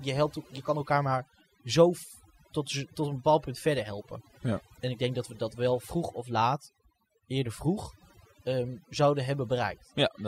je, helpt, je kan elkaar maar zo tot, tot een bepaald punt verder helpen. Ja. En ik denk dat we dat wel vroeg of laat, eerder vroeg, ehm, zouden hebben bereikt. Ja, dat